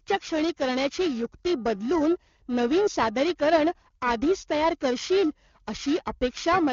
क्षणी करण्याची युक्ती बदलून नवीन सादरीकरण आधीच तयार करशील अशी अपेक्षा